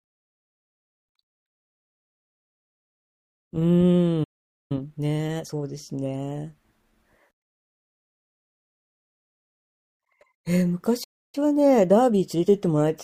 うーんねえ、そうですね。えー昔はね、ダービー連れてってもらえて